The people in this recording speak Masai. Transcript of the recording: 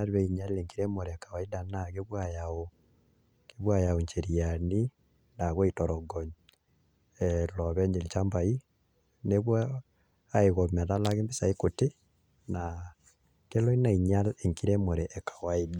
pee iinyial enkiremore ekawaida naa kepuo aayau ncheriani naapuo aitorogony iloopeny ilchambaai nepuo aiko metalaki mpisaai kuti naa kelo neinyial enkiremore ekawaida.